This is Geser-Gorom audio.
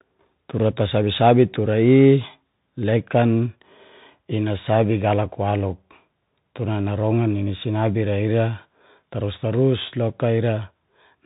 tura tasabi-sabi tura i lekan i nasabi galak waluk tura narongan nini sinabi ra ira tarus-tarus loka ira